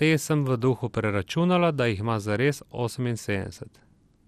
sem v duhu preračunala, da jih ima zares oseminsedemdeset.